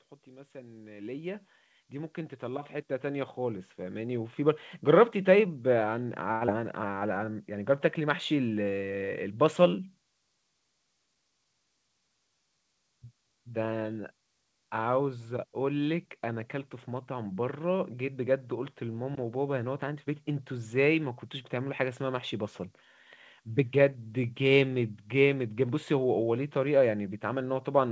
تحطي مثلا ليا دي ممكن تطلعها في حته تانية خالص فاهماني وفي بر... جربتي طيب عن على عن على عن- يعني جربت تاكلي محشي ال- البصل ده عاوز اقول لك انا اكلته في مطعم بره جيت بجد قلت لماما وبابا هنا عندي في البيت انتوا ازاي ما كنتوش بتعملوا حاجه اسمها محشي بصل بجد جامد جامد جامد بصي هو هو ليه طريقه يعني بيتعمل ان هو طبعا